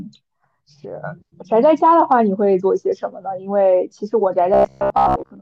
是宅在家的话，你会做些什么呢？因为其实我宅在家的话，我可能